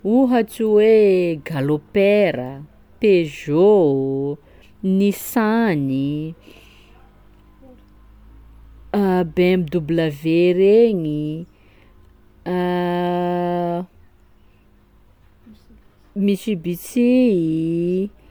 ohatsy hoe Galoper a, Peugeot, Nissan i, BMW regny, Mitsubishi i,